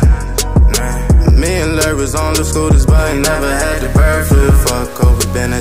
Me and Larry's was on the scooters, but boy never had the bird flu. Fuck over been